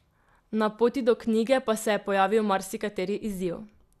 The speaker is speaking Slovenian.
Na poti do knjige pa se je pojavil marsikateri izziv.